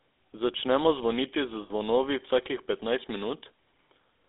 Začnemo zvoniti z zvonovi vsakih petnajst minut?